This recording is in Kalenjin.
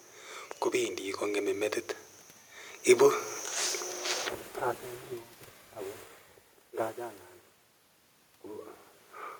kopendi kong'eme metit. Ipu asenet ne o ako ngachang'an ko